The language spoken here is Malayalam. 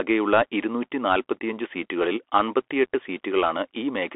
ആകെയുള്ള ഇരുന്നൂറ്റി നാല്പത്തിയഞ്ച് സീറ്റുകളിൽ അമ്പത്തിയെട്ട് സീറ്റുകളാണ് ഈ